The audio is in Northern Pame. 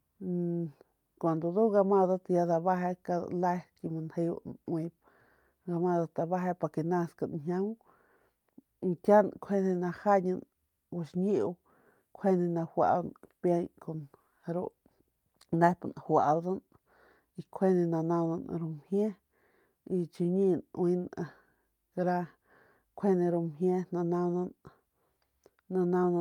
kuandu ndu gamadat dabeje kada le biu manjeu nauep gamadat dabeje pa ke nask njiaung y kian kjuande najañin biu guaxñiu najuaunan kapiay kun ru nep njuaudan y nkjuande nanaunan ru mjiey chiñi nauin kara kjuande ru mjie nanaunan nanaunan